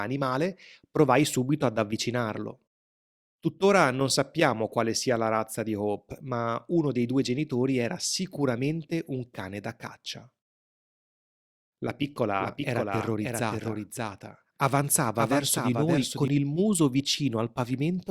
animale, provai subito ad avvicinarlo. Tuttora non sappiamo quale sia la razza di Hope, ma uno dei due genitori era sicuramente un cane da caccia. La piccola era terrorizzata avanzava verso di noi con il muso vicino al pavimento